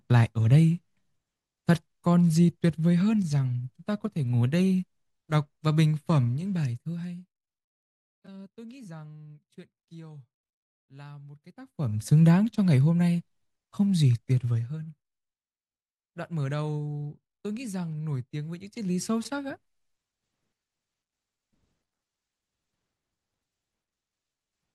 lại ở đây. Thật còn gì tuyệt vời hơn rằng chúng ta có thể ngồi đây đọc và bình phẩm những bài thơ hay. Ờ, tôi nghĩ rằng truyện Kiều là một cái tác phẩm xứng đáng cho ngày hôm nay, không gì tuyệt vời hơn. Đoạn mở đầu tôi nghĩ rằng nổi tiếng với những triết lý sâu sắc á.